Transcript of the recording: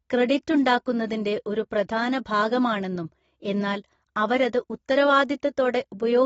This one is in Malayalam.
ക്രെഡിറ്റുണ്ടാക്കുന്നതിൻ്റെ ഒരു പ്രധാന ഭാഗമാണെന്നും എന്നാൽ അവരത് ഉത്തരവാദിത്തത്തോടെ